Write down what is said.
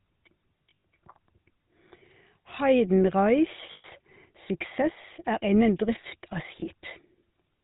Heidenreichs suksess er innen drift av skip.